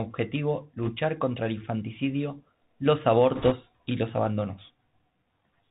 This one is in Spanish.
objetivo luchar contra el infanticidio, los abortos y los abandonos.